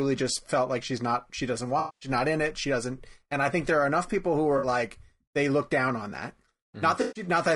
just felt like she's not, she doesn't want not in it, she doesn't. And I think there are enough people who are like, they look down on that. Mm-hmm. Not that not that I